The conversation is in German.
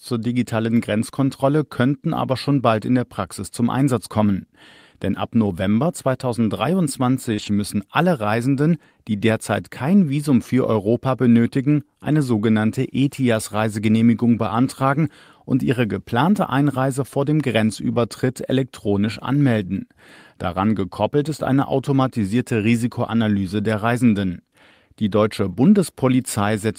zur digitalen Grenzkontrolle könnten aber schon bald in der Praxis zum Einsatz kommen. Denn ab November 2023 müssen alle Reisenden, die derzeit kein Visum für Europa benötigen, eine sogenannte ETIAS-Reisegenehmigung beantragen und ihre geplante Einreise vor dem Grenzübertritt elektronisch anmelden. Daran gekoppelt ist eine automatisierte Risikoanalyse der Reisenden. Die deutsche Bundespolizei setzt